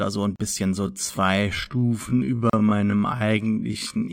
oder so ein bisschen so zwei Stufen über meinem eigentlichen